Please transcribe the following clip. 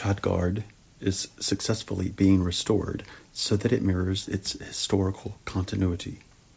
Tradgard is successively being restored so that it mirrors its historical continuity.